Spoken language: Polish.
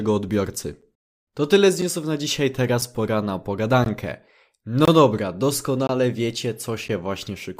odbiorcy. To tyle z newsów na dzisiaj, teraz pora na pogadankę. No dobra, doskonale wiecie, co się właśnie